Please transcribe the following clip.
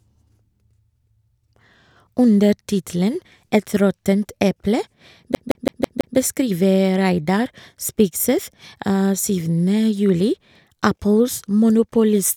Under tittelen «Et råttent eple» beskriver Reidar Spigseth 7. juli Apples monopolistiske